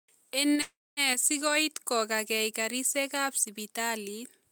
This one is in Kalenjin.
Ene sikoiit kokaakeey karisyekaab sibitaliit ?